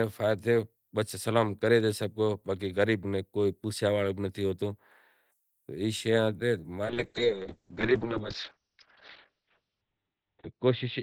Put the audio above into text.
سلام باقیہ غریب ناں کو پوسنڑ واڑو نتھی۔